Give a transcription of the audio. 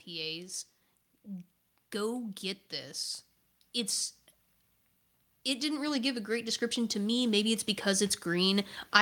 IPAs, go get this. It's it didn't really give a great description to me. Maybe it's because it's green. I get